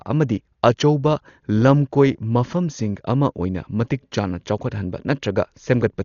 ꯑꯃꯗꯤ ꯑꯆꯧꯕ ꯂꯝꯀꯣꯏ ꯃꯐꯝꯁꯤꯡ ꯑꯃ ꯑꯣꯏꯅ ꯃꯇꯤꯛ ꯆꯥꯅ ꯆꯥꯎꯈꯠꯍꯟꯕ ꯅꯠꯇ꯭ꯔꯒ ꯁꯦꯝꯒꯠꯄ